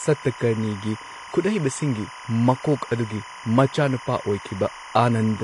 ꯁꯇꯀꯔꯅꯤꯒꯤ ꯈꯨꯠꯍꯩꯕꯁꯤꯡꯒꯤ ꯃꯀꯣꯛ ꯑꯗꯨꯒꯤ ꯃꯆꯥꯅꯨꯄꯥ ꯑꯣꯏꯈꯤꯕ ꯑꯥꯅꯟꯗꯅ